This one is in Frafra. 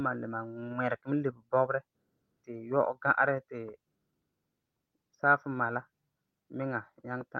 malum le ŋmɛregɛ mɛ lebe bɔberɛ, ti yɔ'ɔ ga'arɛ ti saafi ma la miŋa